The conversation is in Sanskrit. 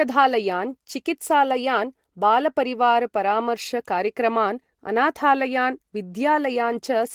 औषधालयान् चिकित्सालयान् बालपरिवार परामर्श कार्यक्रमान् अनाथालयान् विद्यालयान् च